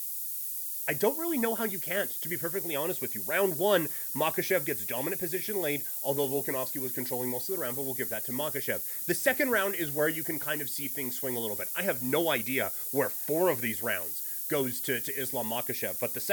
I don't really know how you can't, to be perfectly honest with you. Round one, Makhachev gets dominant position late, although Volkanovski was controlling most of the round, but we'll give that to Makhachev. The second round is where you can kind of see things swing a little bit. I have no idea where four of these rounds goes to, to Islam Makhachev, but the